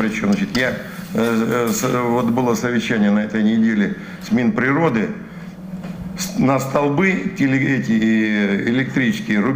причем, значит, я, э, э, вот было совещание на этой неделе с Минприроды, на столбы теле, эти э, электрички рубить